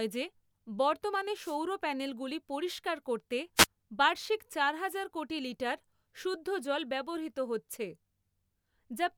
যে, বর্তমানে সৌর প্যানেলগুলি পরিষ্কার করতে বার্ষিক চারহাজার কোটি লিটার শুদ্ধ জল ব্যবহৃত হচ্ছে যা